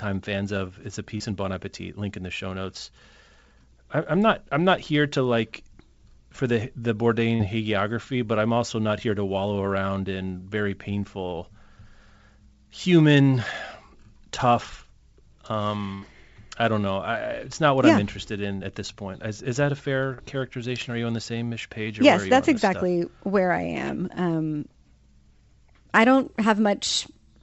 fans of, it's a piece in Bon Appetit. Link in the show notes. I, am not. I'm not here to like for the the Bourdain hagiography, but I'm also not here to wallow around in very painful, human, tough. Um, I don't know. I, it's not what yeah. I'm interested in at this point. Is, is, that a fair characterization? Are you on the same ish page? yes, that's exactly stuff? where I am. Um, I don't have much